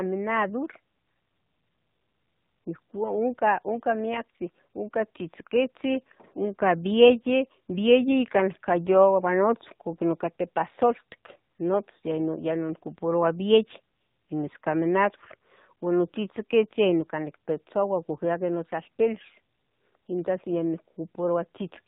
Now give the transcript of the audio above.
escaminadul, nihcua ohca ohnca miac ohnca tzicotzitzi, ohnca bieyi bieyi ica noncah youaloa notzoh cuac nohnca tipahsoltic notzo yeh non yeh non nicuparoua bieyi ni escaminadul, ua notzehtziquitzin yeh noncah nicpitzauac oc yeh ica notlalpilis intlal yehua nicuparoua tzetziquitzin